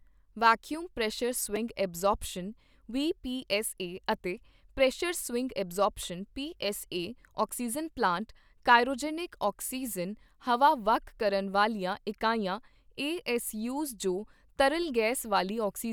vacuum pressure swing absorption VPSA ਅਤੇ pressure swing absorption PSA oxygen plant, cryogenic oxygen ਹਵਾ ਵੱਖ ਕਰਨ ਵਾਲੀਆਂ ਇਕਾਈਆਂ ਏਐਸਯੂਜ ਜੋ ਤਰਲ ਗੈਸ ਵਾਲੀ ਆਕਸੀਜਨ